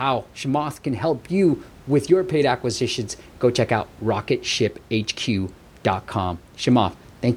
how Shamanth can help you with your paid acquisitions, go check out rocketshiphq.com. Shamanth, thank